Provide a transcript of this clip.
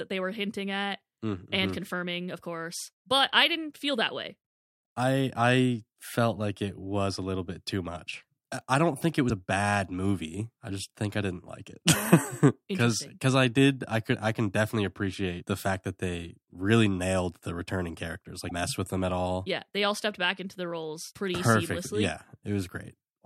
that they were hinting at mm, mm-hmm. and confirming, of course. But I didn't feel that way. I I felt like it was a little bit too much. I don't think it was a bad movie. I just think I didn't like it because because I did. I could. I can definitely appreciate the fact that they really nailed the returning characters. Like mess with them at all. Yeah, they all stepped back into the roles pretty Perfect. seamlessly. Yeah, it was great.